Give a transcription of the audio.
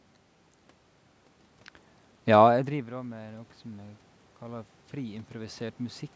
Ja, jeg driver da med noe som vi kaller fri improvisert musikk,